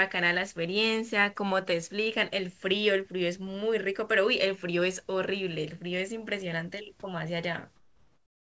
bacana la experiencia, como te explican, el frío, el frío es muy rico, pero uy, el frío es horrible, el frío es impresionante como hacia allá.